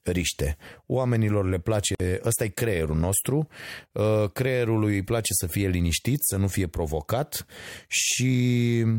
riște. Oamenilor le place, ăsta e creierul nostru, uh, creierului îi place să fie liniștit, să nu fie provocat și